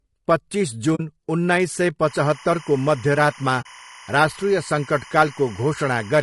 पच्चिस जुन उन्नाइस सय पचहत्तरको मध्यरातमा राष्ट्रिय सङ्कटकालको घोषणा